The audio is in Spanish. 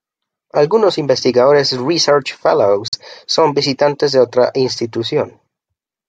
Algunos investigadores "research fellows" son visitantes de otra institución.